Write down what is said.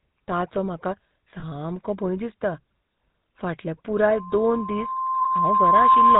ताचो म्हाका सामको भंय दिसता. फाटले पुराय दोन दिस हांव घरा आशिल्लों